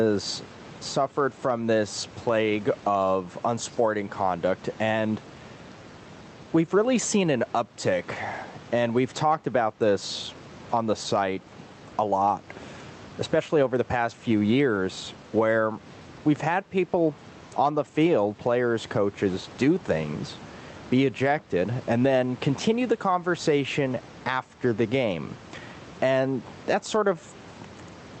has suffered from this plague of unsporting conduct, and we've really seen an uptick, and we've talked about this on the site a lot, especially over the past few years, where we've had people on the field, players, coaches, do things, be ejected, and then continue the conversation after the game. And that's sort of